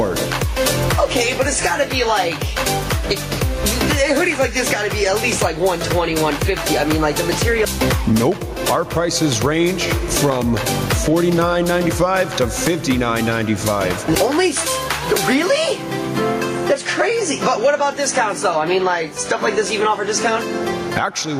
Okay, but it's gotta be like, it, Eh, hoodies like this got to be at least like 120, 150. I mean, like the material. Nope. Our prices range from 49.95 to 59.95. Only, really? That's crazy. But what about discounts though? I mean, like stuff like this even offer discount? Actually,